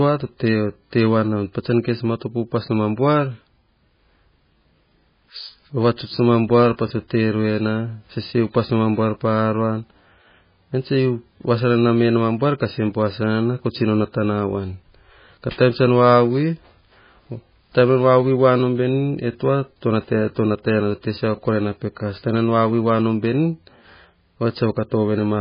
toa tete te vano, patsan kes mato upas nom a buar, vavatuts am buar pa tate ruena, sese upas ma buar pa roan, en tsi vasasa no menom a bara kasim po sana kotsino na tana van. Ka taten vavi, teno vavi vanom veni e toa, tona te tona te na te sa koen a pekas. Te nanao venom veni, vatsoe ka to bena e ma